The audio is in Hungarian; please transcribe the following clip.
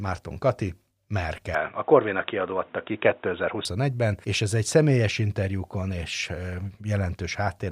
Márton Kati, Merkel. A Korvéna kiadó adta ki 2021-ben, és ez egy személyes interjúkon és jelentős